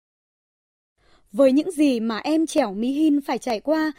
với những gì mà em Chẻo Mỹ Hin phải trải qua